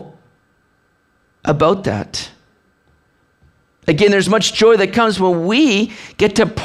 about that. Again, there's much joy that comes when we get to